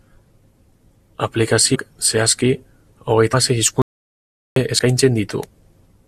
Aplikazioak, zehazki, hogeita hamasei hizkuntza-baliabide eskaintzen ditu.